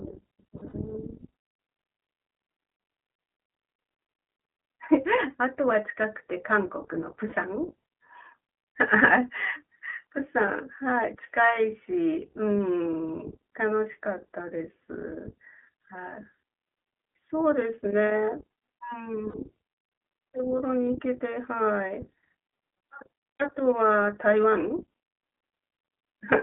んですね。あとは近くて韓国のプサン。プサン、はい、近いし、うん、楽しかったです。はい、そうですね。うん、手頃に行けて、はい。あとは台湾。